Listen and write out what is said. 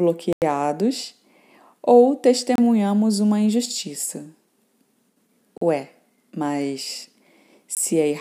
bloqueados ou testemunhamos uma injustiça. Ué, mas se é